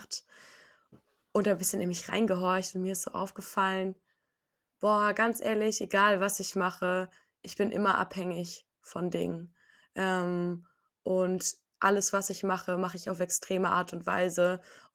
und ein bisschen in mich reingehorcht und mir ist so aufgefallen, boah, ganz ehrlich, egal was ich mache, ich bin immer abhängig von Dingen. Ähm, und alles, was ich mache, mache ich auf extreme Art und Weise.